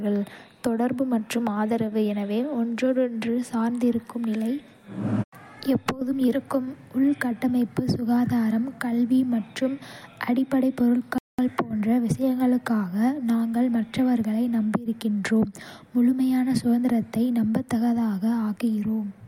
தொடர்பு மற்றும் ஆதரவு எனவே, ஒன்றோடொன்று சார்ந்திருக்கும் நிலை எப்போதும் இருக்கும். உள்கட்டமைப்பு, சுகாதாரம், கல்வி மற்றும் அடிப்படைப் பொருட்கள் போன்ற விஷயங்களுக்காக நாங்கள் மற்றவர்களை நம்பியிருக்கிறோம், முழுமையான சுதந்திரத்தை நம்பத்தகாததாக ஆக்குகிறோம்.